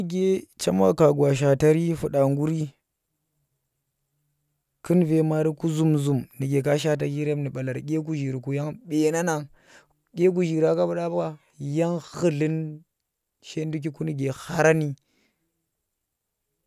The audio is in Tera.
nuke chem wa gwataari fuda ngguri kum Ve maari ku zum- zum nuke ka shaata ki rem nu balar dye kuzhiriku yang beenanang dyekuzhira kaba ɓa yang khutlin she ndkiku nuk kharani,